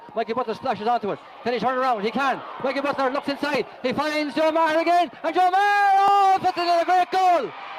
Mikey Butler splashes onto it. Can he turn around? He can. Mikey Butler looks inside. He finds Joe Maher again. And Joe Maher! Oh, in another great goal!